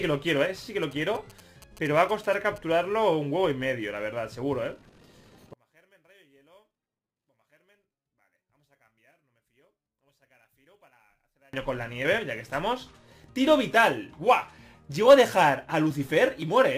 que lo quiero, ¿eh? Ese sí que lo quiero. Pero va a costar capturarlo un huevo y medio, la verdad, seguro, ¿eh? Bomba Germen, Rayo Hielo. Bomba Germen. Vale, vamos a cambiar, no me fío. Vamos a sacar a Firo para hacer daño con la nieve, ya que estamos. Tiro vital. ¡Guau! Llevo a dejar a Lucifer y muere,